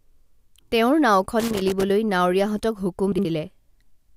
তেওঁৰ নাওখন মেলিবলৈ নাৱৰীয়াহঁতক হুকুম দিলে